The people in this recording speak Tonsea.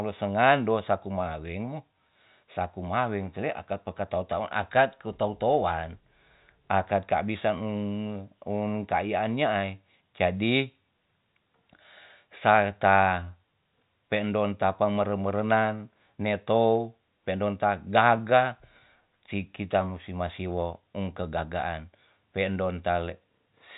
kalo sengen dosa kemaweng mu saku maweng tleh akat peka ke tau tau- akat ke tou touan. akat keabisan um- um ke ai iya an nyaai. jadi sata pe ndon tapa mere merenang ne tou pe'ndon ta gaga si kita mu si ma siwo um ke gaga an pe ndon tale s